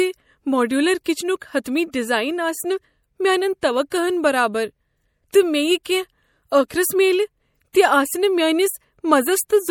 modular کچنک حطمی design آسہِ نہٕ میانین توقہن برابر، تہٕ مے٘ یہِ كٮ۪نٛہہ ٲخرس میلہِ تہِ آسہِ نہٕ میٲنِس مزس تہٕ